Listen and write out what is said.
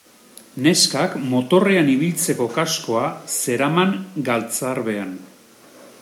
Neskak motorrean ibiltzeko kaskoa zeraman galtzarbean.